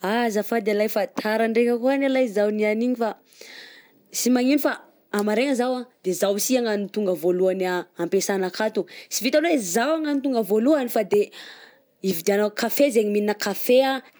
Azafady ah lahy fa tara ndraika ko agnie lahy zaho niany igny fa sy magnino fa amaraigna zaho a, de zaho si agnano tonga voalohany ampesana akato sy vitan'ny oe zah agnano tonga voalohany fa de ividianako kafe zegny mihignagna kafe,